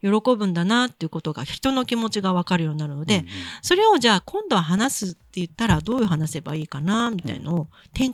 喜ぶんだなっていうことが、人の気持ちがわかるようになるので、うんうん、それをじゃあ今度は話すって言ったらどういう話せばいいかな、みたいのを転